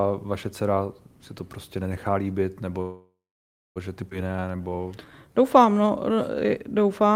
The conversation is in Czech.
vaše dcera si to prostě nenechá líbit, nebo že ty jiné, nebo... Doufám, no, doufám,